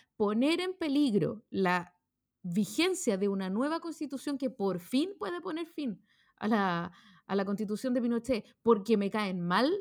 poner en peligro la vigencia de una nueva constitución que por fin puede poner fin a la, constitución de Pinochet, porque me caen mal